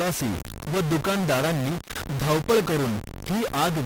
रहिवासी व दुकानदारांनी धावपळ करून ही आग